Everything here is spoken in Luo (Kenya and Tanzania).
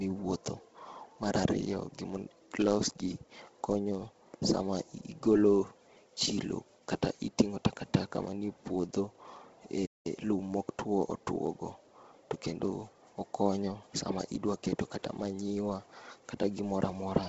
iwuotho. Mar ariyo gimon glavs gi konyo sama igolo chilo kata iting'o takataka man e puodho, eh lum ma otuo otuo go. To kendo okonyo sama idwa keto kata manyiwa kata gimoro amora